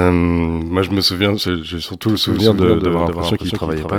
moi, je me souviens, j'ai surtout le souvenir d'avoir l'impression qu'ils travaillaient pas,